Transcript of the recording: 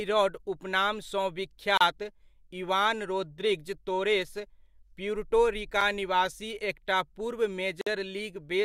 rod' उपनामसँ विख्यात Ivan Rodriguez Torres, Puerto Rico निवासी एकटा पूर्व मेजर लीग